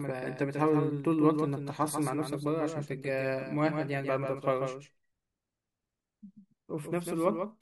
فأنت بتحاول طول الوقت إنك تحصل مع نفسك بره عشان تبقى مؤهل يعني بعد ما تتخرج وفي نفس الوقت